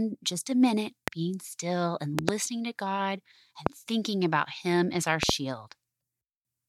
just a minute being still and listening to God and thinking about Him as our shield.